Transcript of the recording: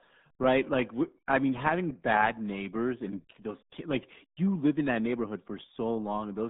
right? Like, I mean, having bad neighbors and those kids, like you live in that neighborhood for so long, and those